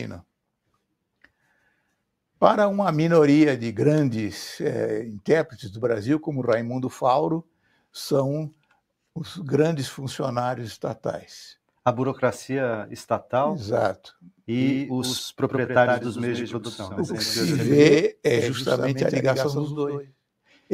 para uma minoria de grandes é, intérpretes do Brasil, como Raimundo Fauro, são os grandes funcionários estatais. A burocracia estatal Exato. e os proprietários dos meios de produção. Né? O que se vê é justamente a ligação dos dois. Eles sempre